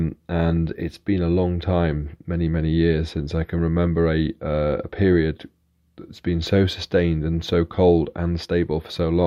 and it's been a long time, many many years since I can remember a uh, a period that's been so sustained and so cold and stable for so long.